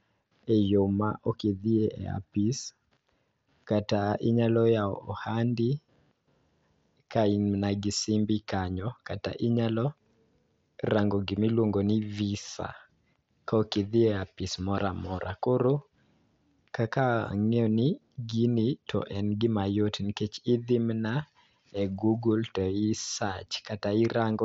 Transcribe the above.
e yo ma ok idhi e apis, kata inyalo yawo ohandi ka in na gi simbi kanyo kata inyalo rango gimi luongo ni visa mokidhi a apis moramora. Koro kaka ang'e ni gini en gima yot nikech idhi mana e google to i search kata irango